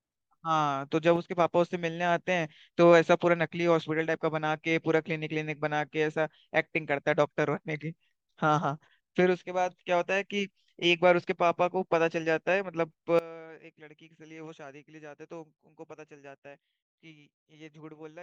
हाँ तो जब उसके पापा उससे मिलने आते हैं तो ऐसा पूरा नकली हॉस्पिटल टाइप का बना के पूरा क्लिनिक क्लिनिक बना के ऐसा एक्टिंग करता है डॉक्टर बनने की हाँ हाँ फिर उसके बाद क्या होता है कि एक बार उसके पापा को पता चल जाता है मतलब अ, एक लड़की के लिए वो शादी के लिए जाते हैं तो उन- उनको पता चल जाता है कि ये झूठ बोल रहा